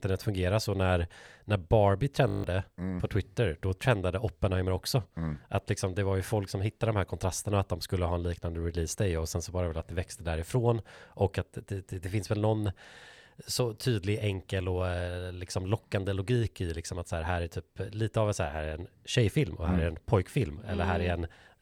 internet fungerar, så när, när Barbie trendade mm. på Twitter, då trendade Oppenheimer också. Mm. Att liksom, det var ju folk som hittade de här kontrasterna, att de skulle ha en liknande release day och sen så var det väl att det växte därifrån och att det, det, det finns väl någon så tydlig, enkel och eh, liksom lockande logik i liksom att så här, här är typ lite av en så här, här är en tjejfilm och här mm. är en pojkfilm eller här är mm.